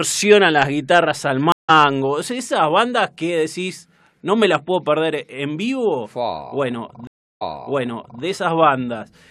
distorsionan las guitarras al mango. esas bandas que decís, no me las puedo perder en vivo. Bueno, de esas bandas.